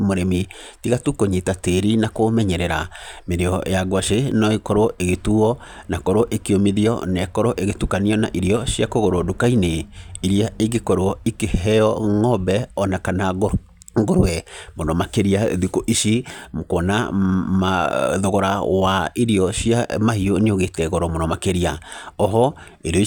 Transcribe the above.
mũrĩmi. Tiga tu kũnyita tĩri na kũũmenyerera, mĩrĩo ya ngwacĩ no ĩkorwo ĩgĩtuuo, na gũkorwo ĩkĩũmithio na korwo ĩgĩtukanio na irio cia kũgũrwo nduka-inĩ, irĩa ĩngĩkorwo ikĩheeo ng'ombe, ona kana ngũrũwe. Mũno makĩria thikũ ici, kuona thogora wa irio cia mahiũ nĩ ũgĩĩte goro mũno makĩria. Oho, irio